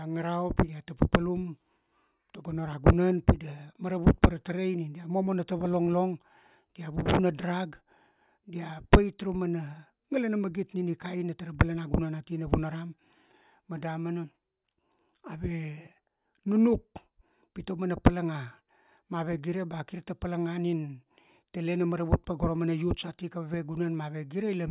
ngarau pi diat a papalum, togono ra guanan, pi da maravut pa ra tarai nina dia momo na tava longlong, dia vuvu na drug, dia pait ra mana ngalana magit nina i kaina tara balanagunan ati Navunaram, ma damana, ave nunuk pi tamana palanga, ma ave gire ba kirta palanga nin, tele na maravut pa go ra mana youths ati kaveve gunan ma ave girailimia,